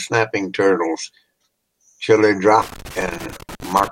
snapping turtles "Chelydra" and